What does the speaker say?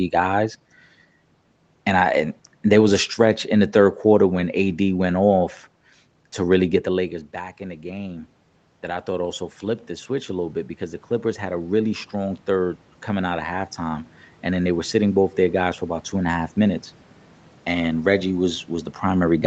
guys. And I and there was a stretch in the third quarter when AD went off to really get the Lakers back in the game that I thought also flipped the switch a little bit because the Clippers had a really strong third coming out of halftime, and then they were sitting both their guys for about two and a half minutes, and Reggie was was the primary